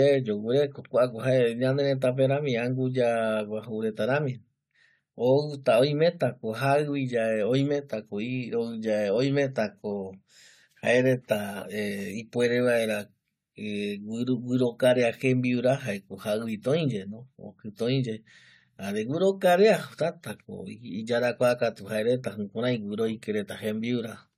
yae yoguireko, kuako jae ñanereta perami anguya guaju reta rami outa oimetako jaiviyae, oimetako iroiyae, oimetako jaereta ipuere vaera guirokarea jembiura jaeko jaivita oiyae okita oi yae jare guirokare, tatako iyarakua katu jaereta jukurai guiroike reta jembiura